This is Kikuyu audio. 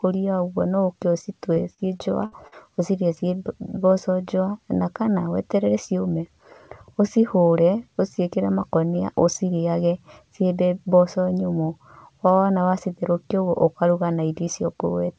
ciekũria ũguo no ũũke ũcitwe ci njũa ũcirĩe cie mboco njũa ona kana weterere ciũme. Ũcihũre ũciĩkĩre makũnia ũcirĩage cie mboco nyũmũ. O wona wacitherũkia ũguo ũkaruga na irio icio ngũgwetete